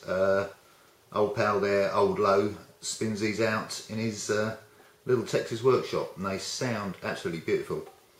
Uh, old pal there, old low, spins these out in his uh, little Texas workshop and they sound absolutely beautiful.